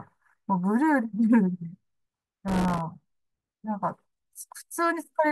もうブルーで、ブルーで、うん。なんか、普通に疲れ